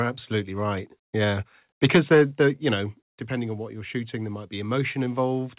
absolutely right. Yeah, because the the you know, depending on what you're shooting, there might be emotion involved.